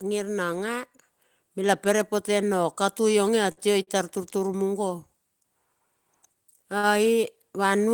angir na nga. Mila poropote no katu ionge atia itar turtur mugo. Ai vanua